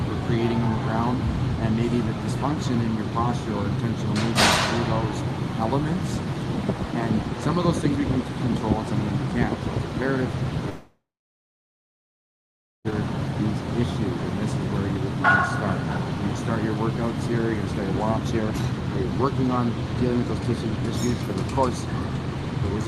we're creating on the ground and maybe the dysfunction in your posture or intentional movement through those elements. And some of those things we can control and some of them we can't. So it's imperative we these issues. And this is where you would want to start. You're going to start your workouts here, you're going to start your warm-ups here, where you're working on dealing with those tissue issues. But of course, there is